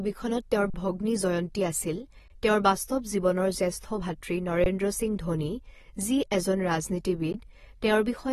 ছবিখনত তেওঁৰ ভগ্নী জয়ন্তী আছিল, তেওঁৰ বাস্তৱ জীৱনৰ জ্যেষ্ঠ ভাতৃ নৰেন্দ্ৰ সিং ধোনী, যি এজন ৰাজনীতিবিদ, তেওঁৰ বিষয়ে